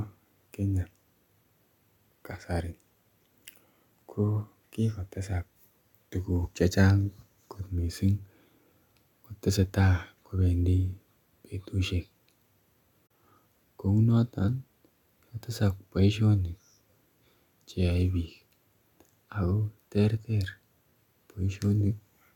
Kenya kasari ko kokotesek tuguk chechang' missing kotesetai kowendi betusiek, kounoton kotesak boisionik cheyoe biik ako terter boisionik